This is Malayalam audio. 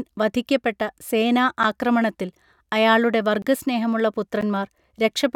വധിക്കപ്പെട്ട സേനാ ആക്രമണത്തിൽ അയാളുടെ വർഗ്ഗസ്നേഹമുള്ള പുത്രന്മാർ